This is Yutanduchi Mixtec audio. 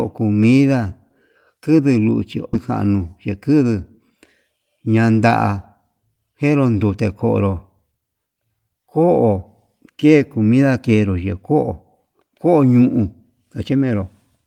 comida kinbuu lucho'o njanuu, ñakubuu yanda'a kenro ndute konró ko'o ke comida ke'e kenro yee ko'o, ko'o ñuun ndachimero.